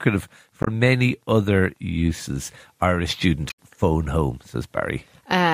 lucrative for many other uses. Irish student, phone home, says Barry. Uh,